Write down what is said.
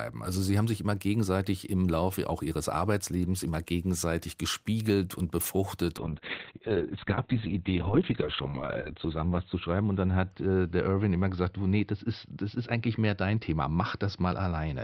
schreiben. Also Sie haben sich immer gegenseitig im Laufe auch Ihres Arbeitslebens immer gegenseitig gespiegelt und befruchtet und äh, es gab diese Idee häufiger schon mal äh, zusammen was zu schreiben und dann hat äh, der Irwin immer gesagt, du, nee, das ist, das ist eigentlich mehr dein Thema, mach das mal alleine.